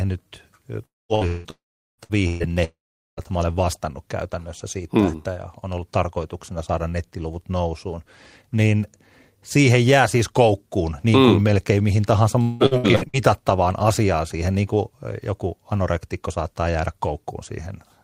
tehnyt puolisentoista vuotta viihden että mä olen vastannut käytännössä siitä, mm. että on ollut tarkoituksena saada nettiluvut nousuun, niin siihen jää siis koukkuun, niin kuin mm. melkein mihin tahansa muuhunkin kyllä, kyllä. mitattavaan asiaan siihen, niin kuin joku anorektikko saattaa jäädä koukkuun siihen